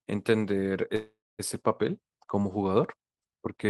entender ese papel como jugador,